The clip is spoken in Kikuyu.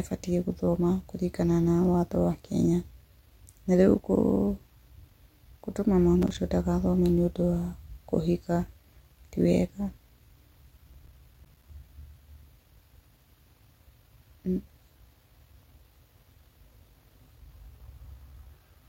abatiĩ gũthoma kũringana na watho wa Kenya, na rĩu gũ, gũtũma mwana ũcio ndagathome nĩ ũndũ wa kũhika, ti wega.